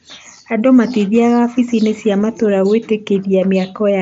andũ matithiaga wabici-inĩ cia matũũra gwĩtĩkĩria mĩako